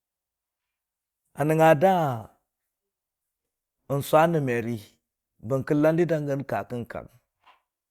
a nəngnga da, sʊ rə merii, bəng ke landir da gən a madang sʊ nən merii,